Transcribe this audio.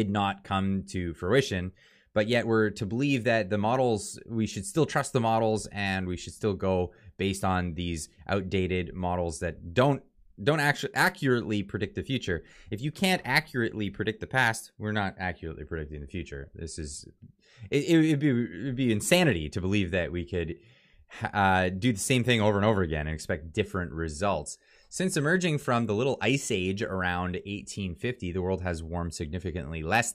not come to fruition. But yet we're to believe that the models, we should still trust the models and we should still go based on these outdated models that don't don't actually accurately predict the future. If you can't accurately predict the past, we're not accurately predicting the future. This is it, would be it'd be insanity to believe that we could uh, do the same thing over and over again and expect different results. Since emerging from the Little Ice Age around 1850, the world has warmed significantly less